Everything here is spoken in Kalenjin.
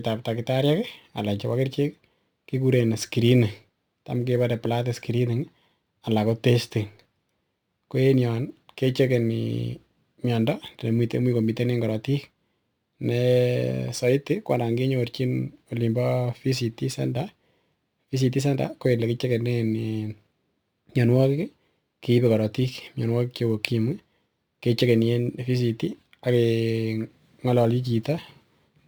takitariek anan chebo kerichek screening anan test screening ko enion kechegeni miando nemite en korotiik nee saiti kinyorchi voluntary counseling and testing center voluntary counseling and testing center koyebe korotiik mianikik cheuu ukimwi, kechegeni en voluntary counseling and testing center ak keng'alal chi chito